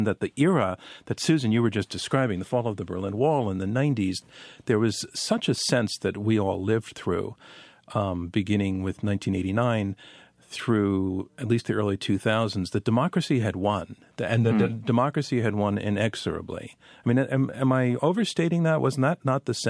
that the era that Susan you were just describing, the fall of the Berlin Wall in the '90s, there was such a sense that we all lived through, um, beginning with 1989 through at least the early 2000s that democracy had won, and that mm. democracy had won inexorably. I mean, am, am, I overstating that? Wasn't that not the